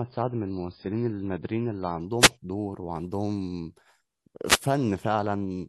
سعد من الممثلين النادرين اللي عندهم حضور وعندهم فن فعلا